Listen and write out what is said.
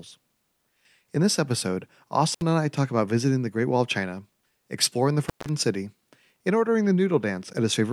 In this episode, Austin and I talk about visiting the Great Wall of China, exploring the Forbidden City, and ordering the noodle dance at his favorite